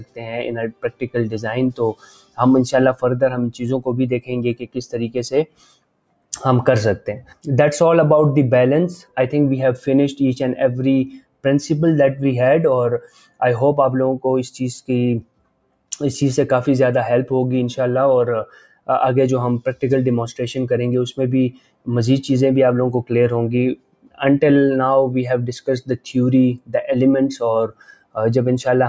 सकते हैं इन practical design तो हम इन फर्दर हम इन चीज़ों को भी देखेंगे कि किस तरीके से हम कर सकते हैं that's all about the balance I think we have finished each and every principle that we had और आई होप आप लोगों को इस चीज़ की इस चीज़ से काफ़ी ज़्यादा हेल्प होगी इन और आगे जो हम प्रैक्टिकल डिमॉन्स्ट्रेशन करेंगे उसमें भी मज़ीद चीज़ें भी आप लोगों को क्लियर होंगी until now we have discuss the theory the elements और जब इन